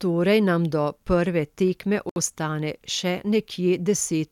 Torej nam do prve tekme ostane še nekje deset